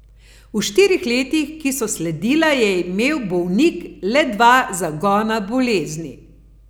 V štirih letih, ki so sledila, je imel bolnik le dva zagona bolezni.